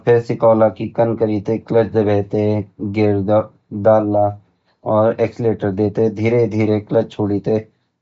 फिर वेटे सिखोला की कन करि ते क्लच दबेते गैर डाल ला और अक्सेलटर देते धीरे-धीरे क्लच छोड़ी कन